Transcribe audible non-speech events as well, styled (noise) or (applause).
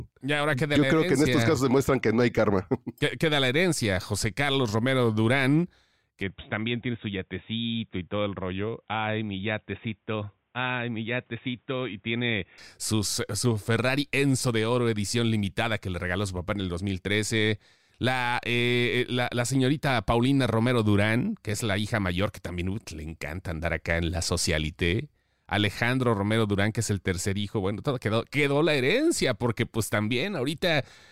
Y ahora Yo creo que en estos casos demuestran que no hay karma. (laughs) Queda la herencia. José Carlos Romero Durán, que pues, también tiene su yatecito y todo el rollo. Ay, mi yatecito. Ay, mi yatecito. Y tiene sus, su Ferrari Enzo de Oro edición limitada que le regaló su papá en el 2013. Eh, eh, la, la, señorita Paulina Romero Durán, que es la hija mayor, que también le encanta andar acá en la socialité. Alejandro Romero Durán, que es el tercer hijo. Bueno, todo quedó, quedó la herencia, porque pues también ahorita